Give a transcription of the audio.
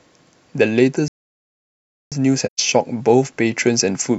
the latest news has shocked both patrons and food